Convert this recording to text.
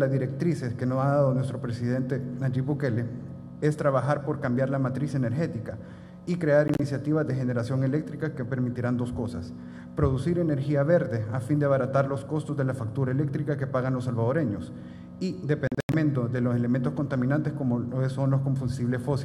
las directrices que nos ha dado nuestro presidente Nayib Bukele es trabajar por cambiar la matriz energética y crear iniciativas de generación eléctrica que permitirán dos cosas. Producir energía verde a fin de abaratar los costos de la factura eléctrica que pagan los salvadoreños y depender menos de los elementos contaminantes como son los combustibles fósiles,